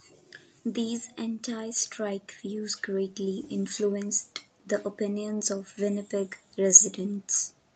These anti-strike views greatly influenced the opinions of Winnipeg residents.